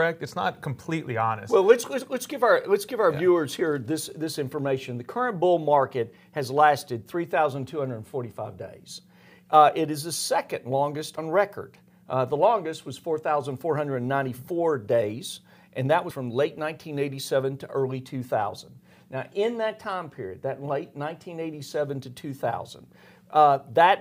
it's not completely honest. Well, let's let's, let's give our let's give our yeah. viewers here this this information. The current bull market has lasted 3,245 days. Uh, it is the second longest on record. Uh, the longest was 4,494 days, and that was from late 1987 to early 2000. Now, in that time period, that late 1987 to 2000, uh, that